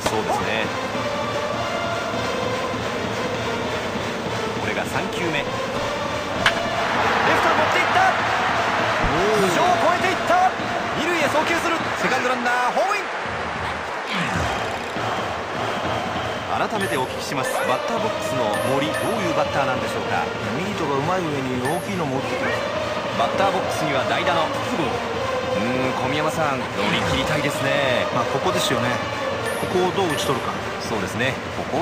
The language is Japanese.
そうですねこれが3球目レフトに持っていった頭上を越えていった二塁へ送球するセカンドランナーホームイン改めてお聞きしますバッターボックスの森どういうバッターなんでしょうかミートがうまい上に大きいの持ってきますバッターボックスには代打のうん小宮山さん乗り切りたいですねまあここですよねここをどう打ち取るかそうですねここ